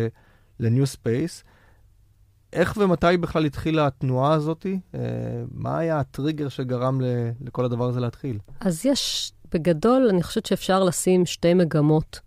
לניו ספייס. איך ומתי בכלל התחילה התנועה הזאת? אה, מה היה הטריגר שגרם לכל הדבר הזה להתחיל? אז יש, בגדול, אני חושבת שאפשר לשים שתי מגמות